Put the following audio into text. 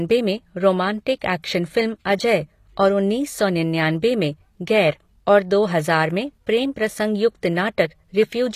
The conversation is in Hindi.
में रोमांटिक एक्शन फिल्म अजय और उन्नीस सौ निन्यानबे में गैर और दो हजार में प्रेमप्रसंग युक्त नाटक रिफ्यूजी